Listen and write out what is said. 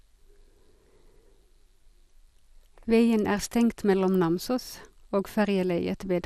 - Veien er stengt mellom Namsos og ferjeleiet ved